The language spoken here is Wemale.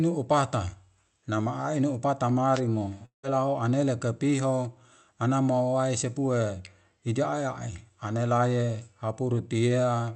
opata, nama aynu opata maa rimu, lau anele ke piho, anamawai sepuwe ija ayai, anelaye hapurutia,